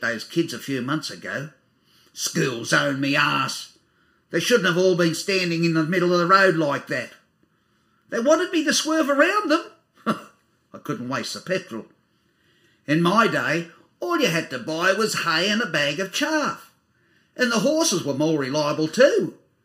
those kids a few months ago. School's own me arse. They shouldn't have all been standing in the middle of the road like that. They wanted me to swerve around them. I couldn't waste the petrol. In my day, all you had to buy was hay and a bag of chaff. And the horses were more reliable too.